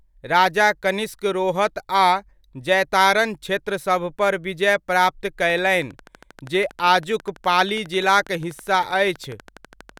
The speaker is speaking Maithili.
राजा कनिष्क रोहत आ जैतारन क्षेत्र सभपर विजय प्राप्त कयलनि, जे आजुक पाली जिलाक हिस्सा अछि।